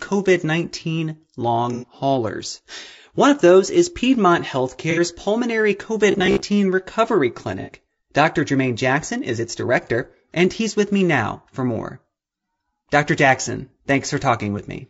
COVID 19 long haulers. One of those is Piedmont Healthcare's Pulmonary COVID 19 Recovery Clinic. Dr. Jermaine Jackson is its director, and he's with me now for more. Dr. Jackson, thanks for talking with me.